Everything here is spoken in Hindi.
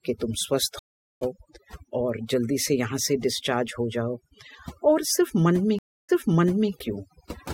कि तुम स्वस्थ जाओ और जल्दी से यहाँ से डिस्चार्ज हो जाओ और सिर्फ मन में क्यों